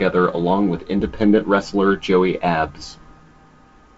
together along with independent wrestler Joey Abs.